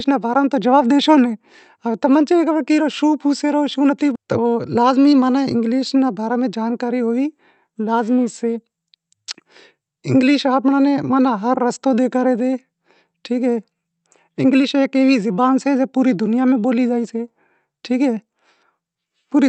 رے بارا میں تو جواب ڈیشو تماں نے کی خبر کہ شوں پوسے رہیو شوں نتھی تو لازمی ماناں انگلش رے باراں میں جانکاری ہوئی لازمی سے انگلش آپاں نیں ماناں ہر رستع دیکھارے تی۔ ٹھیک اے، انگلش ہیک ایوی زبان سے زکو پوری دنیا میں بولی زائیتی، ٹھیک اے، پوری